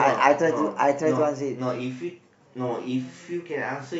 no no no if you no if you can answer